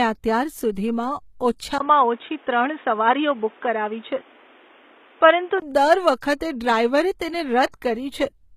અત્યાર સુધીમાં ઓછામાં ઓછી ત્રણ સવારીઓ બુક કરાવી છે, પરંતુ દર વખતે ડ્રાઈવરે તેને રદ કરી છે.